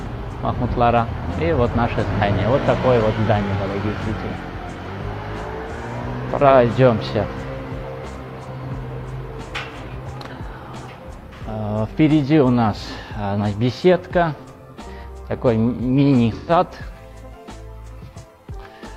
Махмутлара, и вот наше здание. Вот такое вот здание, дорогие зрители. Пройдемся. А, впереди у нас а, беседка, такой мини-сад.